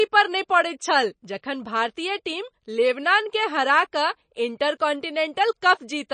पर नहि पड़ैत छल जखन भारतीय टीम लेबनानकेँ हरा कऽ इंटरकांटिनेंटल कप जीतल।